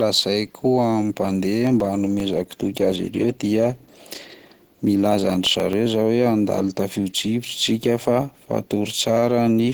lazaiko amin'ny mpandeha mba hanomezako toky azy ireo dia milaza an-ndry zareo zah hoe andalo tafio-drivotra tsika fa fatory tsara ny